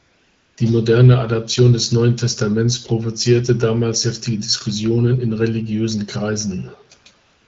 Die moderne Adaption des Neuen Testaments provozierte damals heftige Diskussionen in religiösen Kreisen.